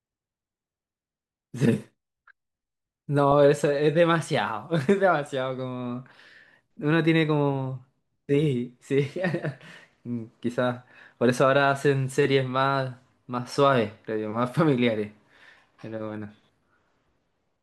Sí. No, eso es demasiado, es demasiado como... Uno tiene como... Sí, sí. Mm, Quizás. Por eso ahora hacen series más, más suaves, creo yo, más familiares. Pero bueno.